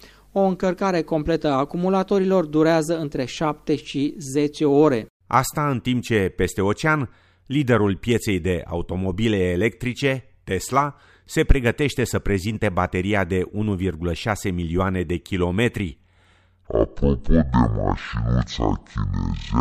O încărcare completă a acumulatorilor durează între 7 și 10 ore. Asta în timp ce, peste ocean, liderul pieței de automobile electrice, Tesla, se pregătește să prezinte bateria de 1,6 milioane de kilometri. Apropo de mașinuța